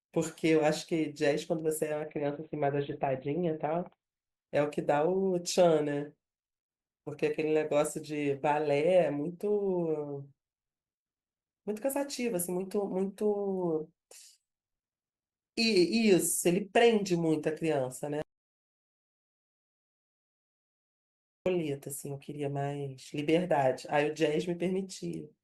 Porque eu acho que jazz, quando você é uma criança assim mais agitadinha e tal, é o que dá o tchan, né? Porque aquele negócio de balé é muito, muito cansativo, assim, muito, muito. E e isso, ele prende muito a criança, né? espoleta, assim, eu queria mais liberdade. Aí o jazz me permitia.